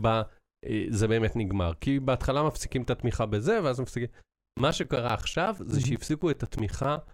שבה אה, זה באמת נגמר, כי בהתחלה מפסיקים את התמיכה בזה, ואז מפסיקים... מה שקרה עכשיו זה שהפסיקו את התמיכה